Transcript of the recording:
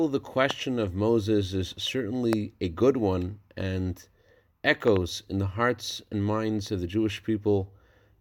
the question of Moses is certainly a good one and echoes in the hearts and minds of the Jewish people